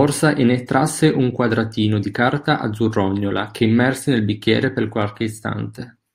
borsa e ne trasse un quadratino di carta azzurrognola, che immerse nel bicchiere per qualche istante.